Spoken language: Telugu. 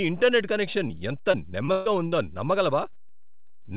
ఇంటర్నెట్ కనెక్షన్ ఎంత నెమ్మదిగా ఉందో నమ్మగలవా?